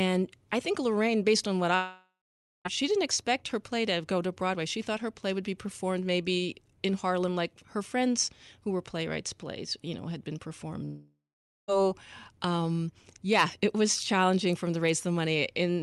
And I think Lorraine, based on what she didn't expect her play to go to Broadway. She thought her play would be performed maybe in Harlem, like her friends who were playwrights' plays, you know, had been performed. So, um, yeah, it was challenging from the raise the money. In